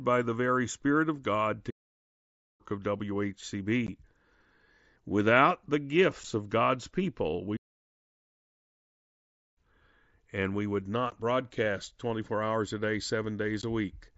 by the very Spirit of God to work of WHCB. Without the gifts of God's people, we and we would not broadcast 24 hours a day, seven days a week.